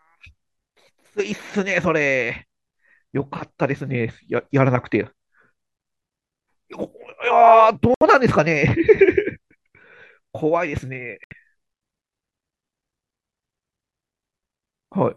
あ、いいっすね、それ。よかったですね。や、やらなくて。おいやー、どうなんですかね。怖いですね。はい。